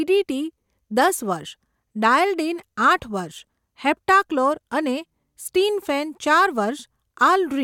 DDT, દસ વર્ષ, dieldrin આઠ વર્ષ, હેપ્ટાક્લોર અને સ્ટીનફેન ચાર વર્ષ, આલ્ડ્રીન